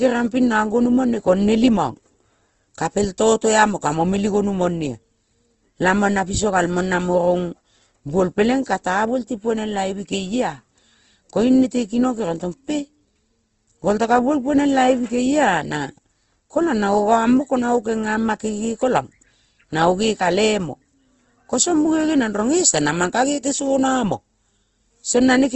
keriong ping nang gonu mone ko neli mong kapel toto amo kamo meli gonu monea. Lamong na piso galm on namo rong buol peleng kata buol ti ponelave bi keiea. Koiung nete kinong keriong tong pe, golta ka buol ponelave bi keiea na kolang na go gamo ko nang kengama kege kolang na go ge kalemo. Kosong muge geniong rong esa namang ka gete sona mo. Song nane